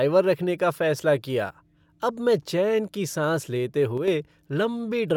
Driver रखने का फैसला किया। अब मैं चैन की सांस लेते हुए लंबी